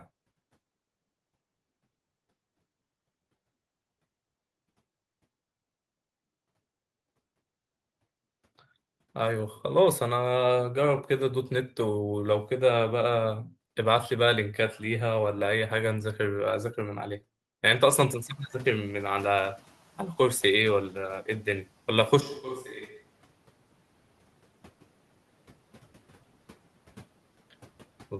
ايوه خلاص انا جرب كده دوت نت ولو كده بقى ابعت لي بقى لينكات ليها ولا اي حاجه نذاكر اذاكر من عليها يعني انت اصلا تنصحني اذاكر من على على كورس ايه ولا ايه الدنيا ولا اخش كورس ايه